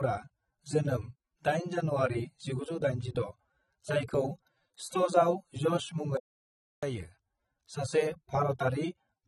(जोनोम 8 जानुवारी 1986), जायखौ स्टजआव यश मुङै जायो, सासे भारतारि